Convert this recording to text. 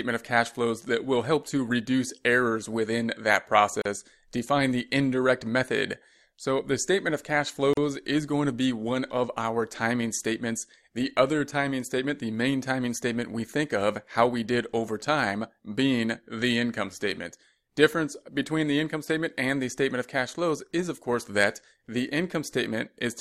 of cash flows that will help to reduce errors within that process, define the indirect method. So the statement of cash flows is going to be one of our timing statements the other timing statement, the main timing statement we think of, how we did over time, being the income statement. Difference between the income statement and the statement of cash flows is, of course, that the income statement is